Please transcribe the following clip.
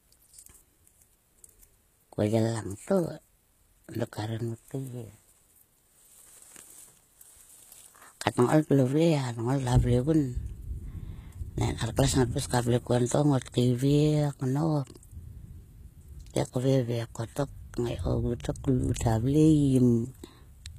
ko yel langto, dok kar en mot keivie. Ka tnokol tlo vle e ka tnokol ta vle ogun. Nang en kar kles ngat pis ka vle kuon to ngot keivie knop. Te kveve kotok kngai kogu to klu ta vle im.